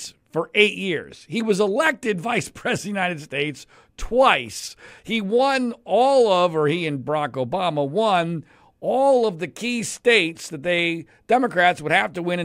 for eight years. He was elected vice president of the United States twice. He won all of, or he and Barack Obama won all of the key states that they Democrats would have to win in